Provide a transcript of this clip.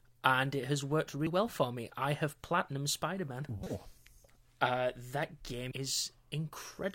And it has worked really well for me. I have platinum Spider Man. Wow. Uh, that game is incredible.